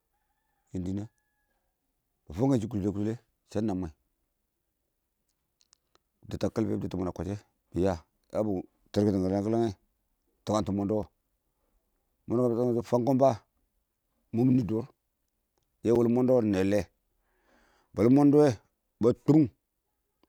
yen dinon ma fʊ kwan shɔ kʊshilɛ kushi lɛ shɛ nammwe detta kwalfiya bɪ dettin mɔn a kwashɛ bɪ ya yabɪ, tarkang ngaral kile bitikang tʊ mɔnds fan kɔmba iɪng mɔ nɪ durr yɛ wul monds ingne lɛ ba wul mondʊ wɛ ba tʊ